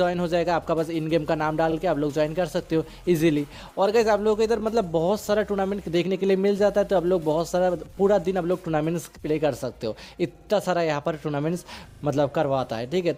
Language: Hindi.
ज्वाइन हो जाएगा आपका बस इन गेम का नाम डाल के आप लोग ज्वाइन कर सकते हो ईजिली और गैस आप लोगों को इधर मतलब बहुत बहुत सारा टूर्नामेंट देखने के लिए मिल जाता है तो आप लोग बहुत सारा पूरा दिन आप लोग टूर्नामेंट्स प्ले कर सकते हो इतना सारा यहाँ पर टूर्नामेंट्स मतलब करवाता है ठीक है